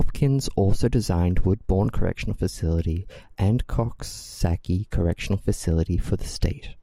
Hopkins also designed Woodbourne Correctional Facility and Coxsackie Correctional Facility for the state.